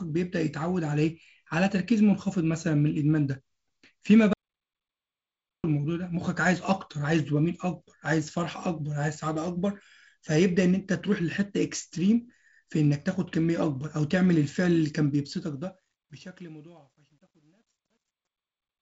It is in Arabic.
بيبدا يتعود عليه على تركيز منخفض مثلا من الادمان ده فيما الموضوع ده مخك عايز اكتر عايز دوبامين اكبر عايز فرحه اكبر عايز سعاده اكبر فهيبدا ان انت تروح لحته اكستريم في انك تاخد كميه اكبر او تعمل الفعل اللي كان بيبسطك ده بشكل مضاعف عشان تاخد نفس بس ت- نفس